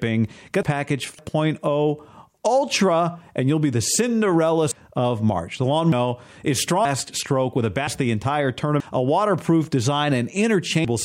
Get Package 5.0 Ultra, and you'll be the Cinderella of March. The Lawnmower 5.0 is strong last stroke with a battery lasts the entire tournament, a waterproof design, and interchangeable